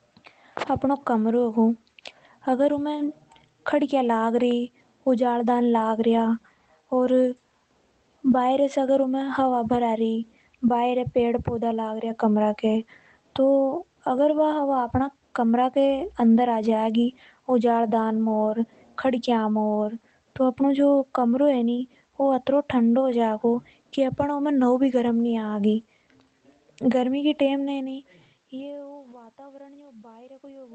अपनो कमरों हे अगर ऊंमे खिड़कियां लाग रि उजलदान लाग रि और बाहर नरा सारा पेड़ पौधा लाग रिया। तो उनसे खिड़की में ओर के कमरा में हवा आ जागी और अपनो कमरों घनों ज़्यादा ठंडो हो जावेगो। ओर अपन ये नव भी गर्म नि आवगी गर्मी की टेम ने यो असो वातावरण होबो घनों